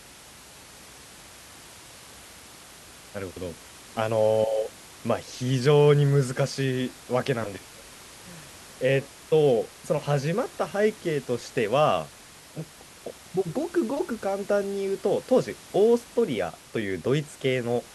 なるほど。あのーまあ、非常に難しいわけなんです。えっと、その始まった背景としては、もうごくごく簡単に言うと、当時、オーストリアというドイツ系の